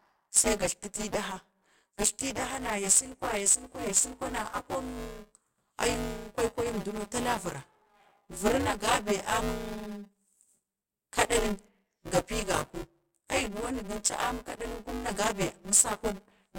sai gajlatati eedkah, gijliti edkah na ya silkwam ya silkwa na akwana ayang kwaikwayang tala vira, viru na gabe amik aming kaɗalin, ga pii ii gaku, ai duwan gincu amin kaɗai bi ye gabe musakon